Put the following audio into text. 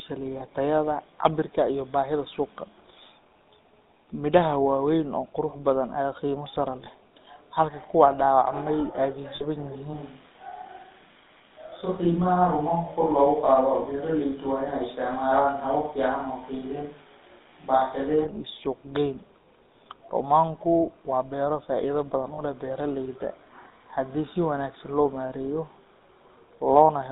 saleeyaa tayada, cabbirka iyo baahida suuqa. Midhaha waaweyn oo qurux badan ayaa qiimo sare leh, halka kuwa dhaawacmay ay jaban yihiin. Si qiimaha rumanka kor loogu qaado, beeraleydu waa inay isticmaalaan habab fiican oo kaydin, baakadeyn iyo suuq-geyn. Rumanku waa beero faa’iido badan leh beeraleyda haddii si wanaagsan loo maareeyo, loona